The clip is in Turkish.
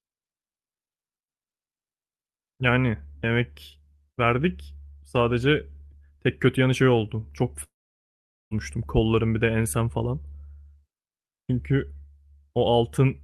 Yani emek verdik. Sadece tek kötü yanı şey oldu. Çok olmuştum. Kollarım bir de ensem falan. Çünkü o altın